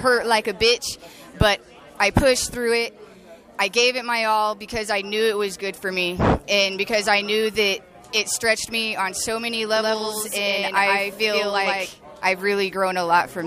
hurt like a bitch, but I pushed through it. I gave it my all because I knew it was good for me, and because I knew that it stretched me on so many levels, and I feel like I've really grown a lot from